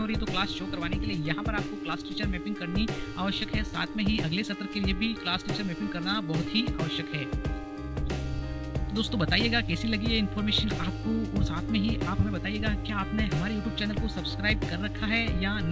हो रही तो क्लास शो करवाने के लिए यहाँ पर आपको क्लास टीचर मैपिंग करनी आवश्यक है साथ में ही अगले सत्र के लिए भी क्लास टीचर मैपिंग करना बहुत ही आवश्यक है दोस्तों बताइएगा कैसी लगी ये इन्फॉर्मेशन आपको और साथ में ही आप हमें बताइएगा क्या आपने हमारे यूट्यूब चैनल को सब्सक्राइब कर रखा है या